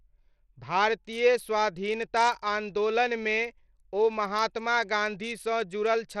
भारतीय स्वाधीनता आन्दोलनमे ओ महात्मा गाँधीसँ जुड़ल